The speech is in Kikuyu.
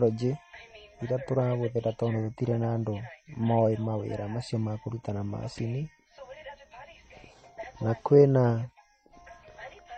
ĩrĩa tũrahũthĩra tondũ gũtirĩ na andũ mowĩ kũruta mawĩra macio makũruta na macini. Na kwĩ na